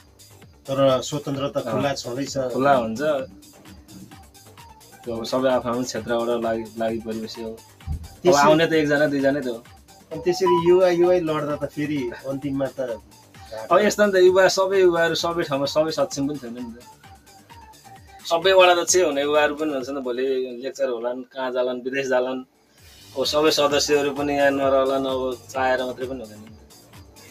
त तर स्वतन्त्रता खुला छँदैछ खुला हुन्छ त्यो अब सबै आफ्नो आफ्नो क्षेत्रबाट लागि लागि परेपछि अब आउने त एकजना दुईजना त हो अनि त्यसरी युवा युवै लड्दा त फेरि अन्तिममा त अब यस्तो नि त युवा सबै युवाहरू सबै ठाउँमा सबै सक्षम पनि छैन नि त सबैवटा त चाहिँ हुने उहाँहरू पनि नि भोलि लेक्चर होलान् कहाँ जालान् विदेश जालान् अब सबै सदस्यहरू पनि यहाँ नरहलान् अब चाहेर मात्रै पनि हुँदैन